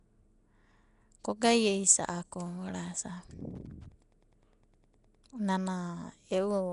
ko ae e sa'aku orasavae ounana eu